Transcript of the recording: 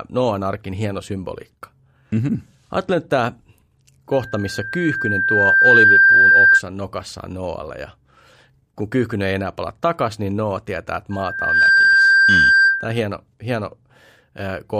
Noan arkin hieno symboliikka. Mm-hmm. Ajattelen, että kohta, missä kyyhkynen tuo olivipuun oksan nokassaan Noalle ja kun kyyhkynen ei enää pala takaisin, niin Noa tietää, että maata on näkyvissä. Mm. Tämä on hieno, hieno äh,